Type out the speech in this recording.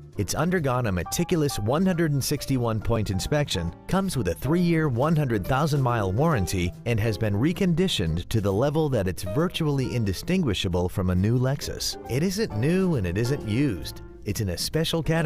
It's undergone a meticulous 161-point inspection, comes with a 3-year, 100,000-mile warranty, and has been reconditioned to the level that it's virtually indistinguishable from a new Lexus. It isn't new and it isn't used. It's in a special